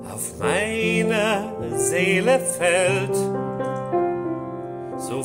auf meine Seele fällt, so